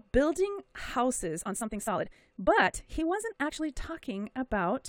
building houses on something solid, but he wasn't actually talking about